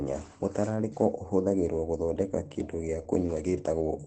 mũtararĩko ũhũthagĩrũo gũthondeka kĩndũ gĩa kũnyua gĩĩtagwo